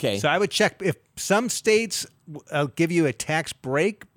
Okay. So I would check if some states uh, give you a tax break